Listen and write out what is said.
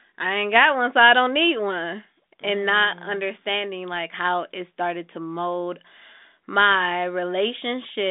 i ain't got one so i don't need one and mm. not understanding like how it started to mold my relationship